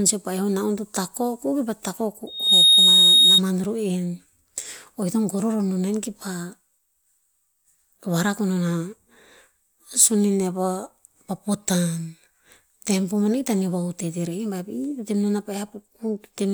menon sih o paeoh or naon to takok o ki pah takok hop o koman anaman ru'en. O i to goroh ro no nen ki pah, varak ko non a sonin niah pa potan. Tem po boneh ir to taneo vahutet er ai ba i to te menon a pa eh a pukpuk te